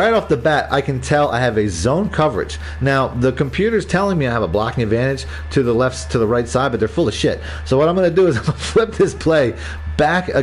Right off the bat, I can tell I have a zone coverage. Now, the computer's telling me I have a blocking advantage to the left, to the right side, but they're full of shit. So what I'm going to do is I'm going to flip this play back